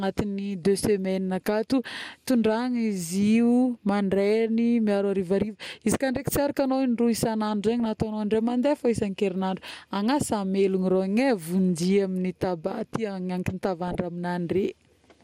agnaty ny deux semaines akato, tondrahagna izy io mandraigny miaro arivariva, izy ka tsy araka agnao in-droa isan'andro na ataognao indray mandeha fôgna isan-kerignandro, agnasa amelogna rogny e, vonjeo amin'ny taba ty a miandry mitavandra aminan-dre